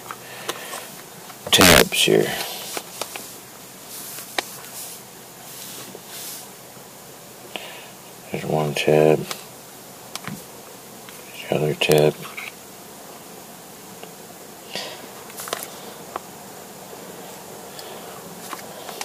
tabs here there's one tab there's other tab